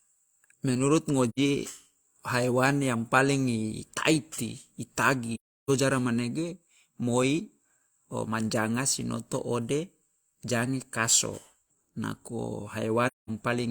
Menurut ngoji, haiwan yang paling i taiti i tagi jojara manege, moi o manjanga, sinoto ode, jange kaso, nako haiwan yang paling